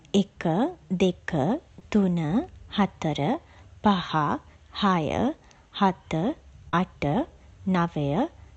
එක දෙක තුන හතර පහ හය හත අට නවය